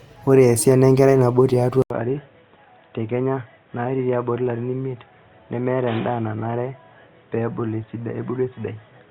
Ore esiana enkerai nabo tiatua are te Kenya naatii tiabori larin imiet nemeeta endaa nanare pee ebulu esidai.